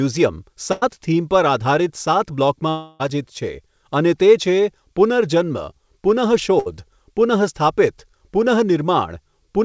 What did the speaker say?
museum સાત theme પર આધારિત સાત બ્લોકમાં વિભાજિત છે, અને તે છે પુનર્જન્મ, પુનઃશોધ, પુનઃસ્થાપિત, પુનઃનિર્માણ,